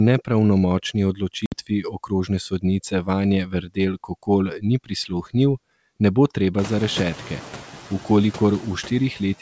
nepravnomočni odločitvi okrožne sodnice Vanje Verdel Kokol ni prisluhnil, ne bo treba za rešetke, v kolikor v štirih